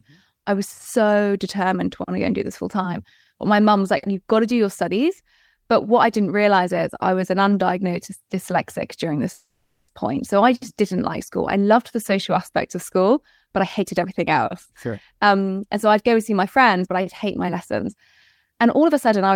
mm-hmm. I was so determined to want to go and do this full time. But my mum was like, you've got to do your studies. But what I didn't realize is I was an undiagnosed dyslexic during this point. So I just didn't like school. I loved the social aspect of school, but I hated everything else. Sure. Um, and so I'd go and see my friends, but I'd hate my lessons. And all of a sudden, I